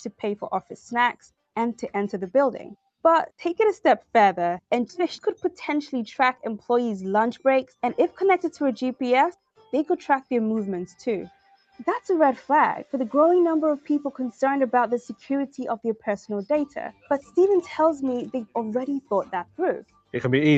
to pay for office snacks and to enter the building. But take it a step further, and chip could potentially track employees' lunch breaks, and if connected to a GPS, they could track their movements too. That's a red flag for the growing number of people concerned about the security of their personal data. But Steven tells me they've already thought that through. It can be